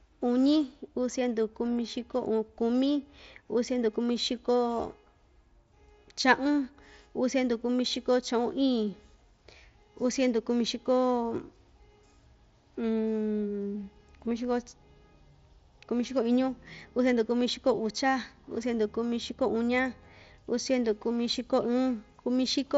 Uñi, uu siendu kumixiko u kumi, uu siendu kumixiko cha'un, uu siendu kumixiko cha'un iin, uu siendu kumixiko kumixiko kumixiko iñu, uu siendu kumixiko ucha, uu siendu kumixiko uña, uu siendu kumixiko ɨɨn, kumixiko